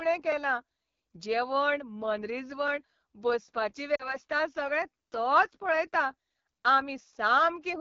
केलां, जेवण, मनरिजवण, बसपाची वेवस्था सगळें तोंच पळयता. आमी सामकीं